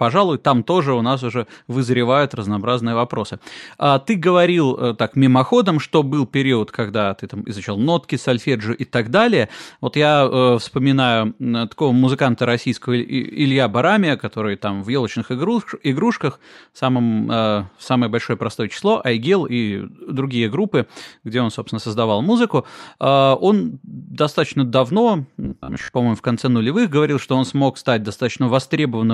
пожалуй, там тоже у нас уже вызревают разнообразные вопросы. А, ты говорил э, так мимоходом, что был период, когда ты там изучал нотки, сольфеджио и так далее. Вот я э, вспоминаю э, такого музыканта российского Илья Барамия, который там в елочных игруш... игрушках самым, э, самое большое простое число, Айгел и другие группы, где он, собственно, создавал музыку, э, он достаточно давно, там еще, по-моему, в конце нулевых говорил, что он смог стать достаточно востребованным